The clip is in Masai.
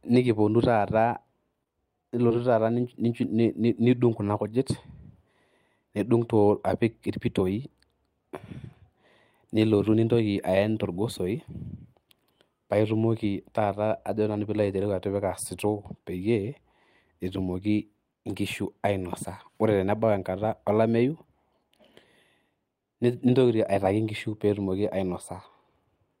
niltotu taata nidung kuna kujit, nidung apik ilpitoyi, niloto nintoki ayen togosoi paa intoki taata pee ilo aitereu atipika sitoo peyie etumoki inkishu ainosa. Ore tenebau enkata olameyu nintoki aitaki inkishu pee etumoki ainosa.